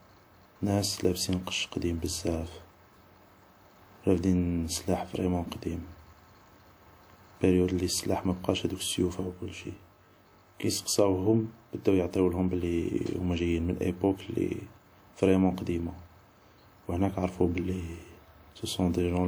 ، ناس لابسين قش قديم بزاف ، رافدين سلاح فريمون قديم ، باريود لي سلاح مابقاش هدوك سيوفا و كلشي ، كي سقساوهم، بداو يعطيولهم بلي هوما ، جايين من ايبوك فريمون قديمة ، و هناك عرفو بلي سو سون دي جون